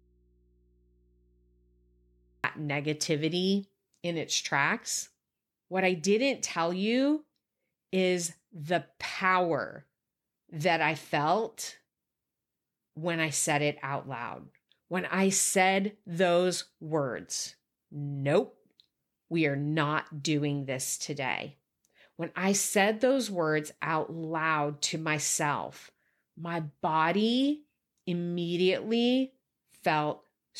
decided that negativity in its tracks. What I didn't tell you is the power that I felt when I said it out loud. When I said those words, nope, we are not doing this today. When I said those words out loud to myself, my body immediately felt